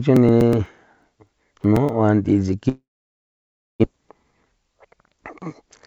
chuni jnu 'uan nthi sikin